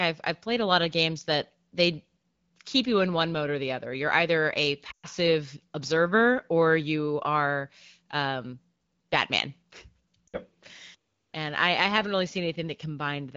I've I've played a lot of games that they keep you in one mode or the other. You're either a passive observer or you are um, Batman. Yep. And I, I, haven't really seen anything that combined